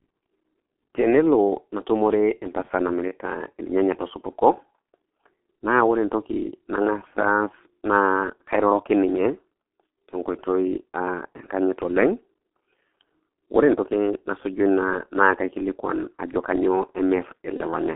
Tenelo natumore entasat namirita irnyanya tosupuko, na ore entoki nang'as aas, na kairoroki ninye, tenkoitoi enkanyit oleng'. Ore entoki nasuju ina na kaikilikwan ajoki kanyoo imirr ilelo